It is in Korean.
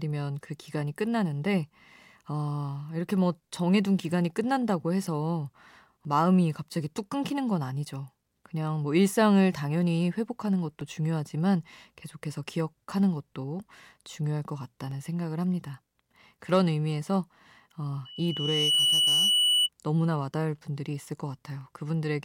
주말이면 그 기간이 끝나는데, 어, 이렇게 뭐 정해둔 기간이 끝난다고 해서 마음이 갑자기 뚝 끊기는 건 아니죠. 그냥 뭐 일상을 당연히 회복하는 것도 중요하지만 계속해서 기억하는 것도 중요할 것 같다는 생각을 합니다. 그런 의미에서 어, 이 노래의 가사가 너무나 와닿을 분들이 있을 것 같아요. 그분들에게